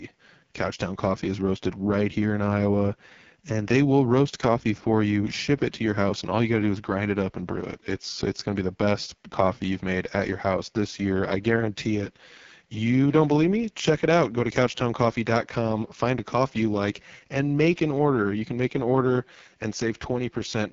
Couchtown Coffee is roasted right here in Iowa, and they will roast coffee for you, ship it to your house, and all you got to do is grind it up and brew it. It's it's going to be the best coffee you've made at your house this year. I guarantee it. You don't believe me? Check it out. Go to couchtowncoffee.com, find a coffee you like, and make an order. You can make an order and save 20%